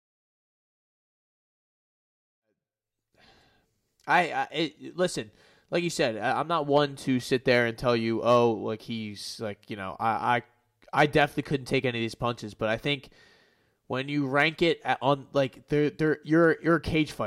Yeah, I mean, one can only hope that. I, I it, listen, like you said, I, am not one to sit there and tell you, oh, like he's like you know, I, I, I definitely couldn't take any of these punches, but I think when you rank it on like they're, they're, you're you're a cage fighter